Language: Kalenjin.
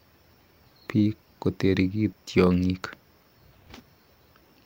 biik koterikitu tiong'ik.